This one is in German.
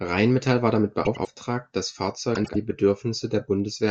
Rheinmetall war damit beauftragt, das Fahrzeug an die Bedürfnisse der Bundeswehr